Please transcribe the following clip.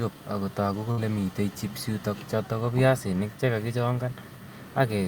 ako tagu kole mitei chips chotok ko piasinik che kakichongan ak